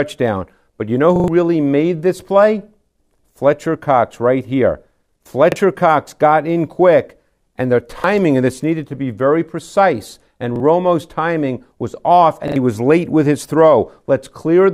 touchdown. But you know who really made this play? Fletcher Cox right here. Fletcher Cox got in quick, and the timing of this needed to be very precise. And Romo's timing was off, and he was late with his throw. Let's clear